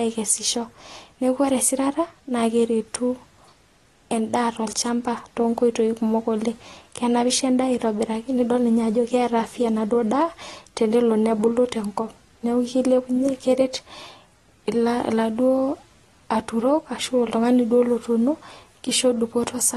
aikesisho. Neeku ore esirata naa keretu endaa tolchamba toonkoitoi kumok oleng. Kenapisho endaa aitobiraki nidol ninye ajo keeta afya enaduo daa tenelo nebulu tenkop. Neeku kilepunye, keret iladuo aturok qshu oltung'ani duo lotuuno, kisho dupoto